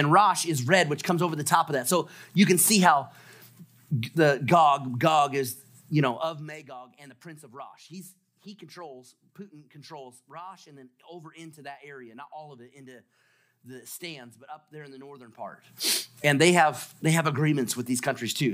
then rosh is red which comes over the top of that so you can see how the gog gog is you know of magog and the prince of rosh he's he controls putin controls rosh and then over into that area not all of it into the stands but up there in the northern part and they have they have agreements with these countries too.